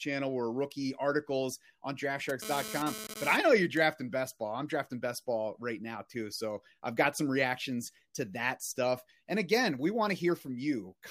channel. We're rookie articles on draftsharks.com. But I know you're drafting best ball. I'm drafting best ball right now, too. So I've got some reactions to that stuff. And again, we want to hear from you.